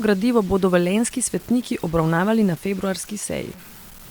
gradivo bodo velenjski svetniki obravnavali na februarski seji.